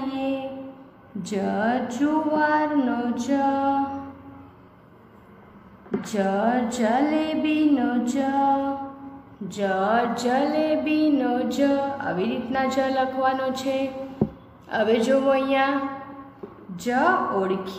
જ જુવારનો જ જ જલેબીનો જ જ જલેબીનો જ આવી રીતના જ લખવાનો છે હવે જુઓ અહીંયા જ ઓળખી